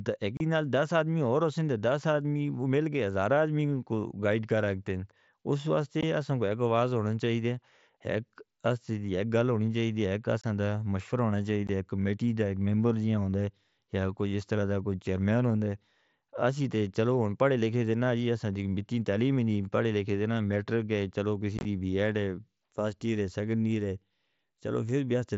ایک ہی نال دس آدمیوں اور اسندے دس آدمی مل کے ہزار آدمیوں کو گائیڈ کر آتے ہیں۔ اس واسطے ہم کو ایک آواز ہونے چاہیے، ایک ہم سے ایک گل ہونے چاہیے، ایک ہم سے مشور ہونے چاہیے، ایک کمیٹی دا ایک ممبر جی آنے دے یا کوئی اس طرح دا کوئی چیرمین ہونے دے۔ اس لیے چلو ہم پڑھے لکھے دے نا جی، ہم کسی دی میٹین تعلیم ہی نہیں، پڑھے لکھے دے نا میٹرک ہے، چلو کسی دی بھی ایڈ ہے، فرسٹ ییر ہے، سیکنڈ ییر ہے، چلو پھر بھی ہاستی